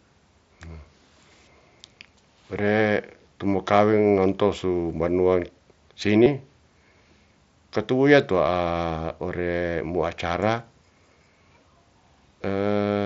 Ore tu mokaweng onto su banuang sini, ketu wu ya' to ore mu acara